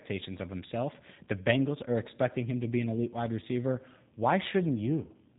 expectations of himself. The Bengals are expecting him to be an elite wide receiver. Why shouldn't you?